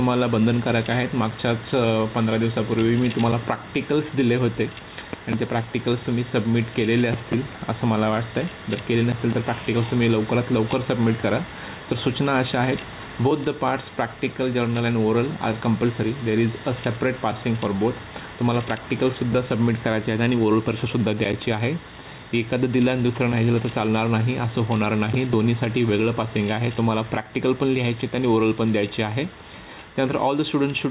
तुम्हाला बंधनकारक आहेत मागच्याच पंधरा दिवसापूर्वी मी तुम्हाला प्रॅक्टिकल्स दिले होते आणि ते प्रॅक्टिकल्स तुम्ही सबमिट केलेले असतील असं मला वाटतं आहे जर केले नसेल तर प्रॅक्टिकल्स तुम्ही लवकरात लवकर सबमिट करा तर सूचना अशा आहेत both the parts practical journal and oral are compulsory there is a separate passing for both तुम्हाला प्रॅक्टिकलसुद्धा सबमिट करायचे आहेत आणि ओरल परीक्षासुद्धा द्यायची आहे एखादं दिलं आणि दुसरं नाही दिलं तर चालणार नाही असं होणार नाही दोन्हीसाठी वेगळं पासिंग आहे तुम्हाला प्रॅक्टिकल पण लिहायचे आणि ओरल पण द्यायचे आहे त्यानंतर ऑल द स्टुडंट शूड